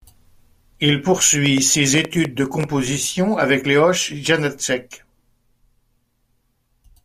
Il poursuit ses études de Composition avec Leoš Janáček.